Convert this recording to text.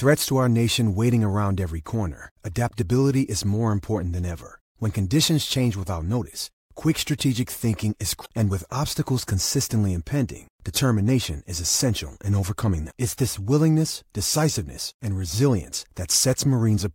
threats to our nation waiting around every corner, adaptability is more important than ever. When conditions change without notice, quick strategic thinking is and with obstacles consistently impending, determination is essential in overcoming It's this willingness, decisiveness, and resilience that sets Marines